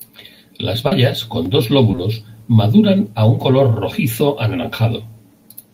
Las bayas, con dos lóbulos, maduran a un color rojizo-anaranjado.